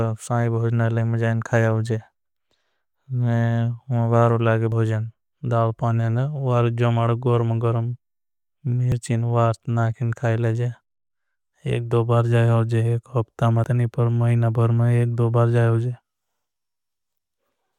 साई। भोजना ले में जाएं खाय आउजे वारु लागे। भोजन दाल पान्यान वारु जमार गरम गरम मिर्चिन वार्त नाखें। खाय लेजे दो बार जाय आउजे एक हफ़ता मात नहीं पर माईना। भर मा एक दो बार जाय आउजे।